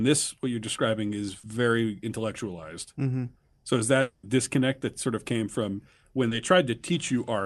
this what you're describing is very intellectualized. Mm-hmm. So is that disconnect that sort of came from when they tried to teach you art?